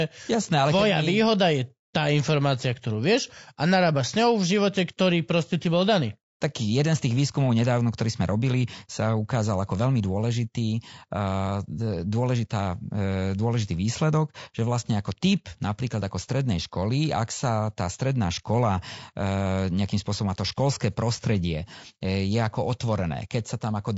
Jasné, ale tvoja keby... výhoda je tá informácia, ktorú vieš a narábaš s ňou v živote, ktorý proste ti bol daný taký jeden z tých výskumov nedávno, ktorý sme robili, sa ukázal ako veľmi dôležitý, dôležitá, e, dôležitý výsledok, že vlastne ako typ, napríklad ako strednej školy, ak sa tá stredná škola e, nejakým spôsobom a to školské prostredie e, je ako otvorené, keď sa tam ako